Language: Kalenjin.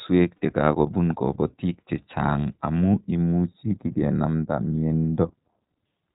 keswek che kikobun kobitin che chang' amu imuchi kikenamta miendo